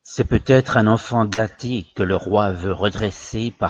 C'est peut-être un enfant gâté que le roi veut redresser par